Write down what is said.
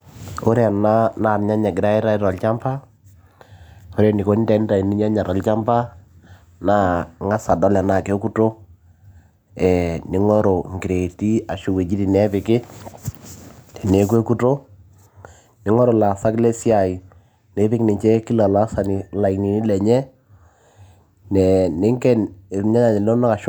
Ore ena na irnyanya egirai aitau tolchamba ,ore enikoni teneitauni irnyanya tolchampa ,naa ingasa adol ana keoto ee ningoru nkereti ashu a wuejitin naapiki, teneaku ekuto ningorul laasak lesiai nipik ninche kila laasani lainini lenye ,ee ninken irnyanya linonok arashu